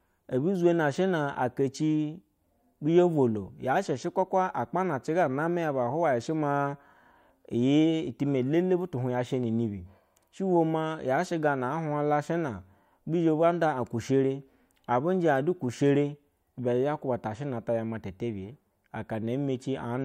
ezhani ashina alea ci bizhe bolo yashe kewatew uta ponace ga name yaba kwai eshena itina ehie butun ya asha nini bi, shiboma yashe gana ahwa la ashina biza banda a kushere abuje a du husura shere aba ze ba kubu ta shina ata zhema ti beye aka na amaci anabi